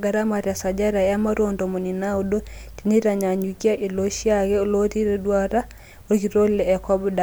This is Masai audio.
gharama tesajati ematua oontomoni naaudo teinitanyanyukia ilooshiake lootii, teduaata olkitok le Ecobodaa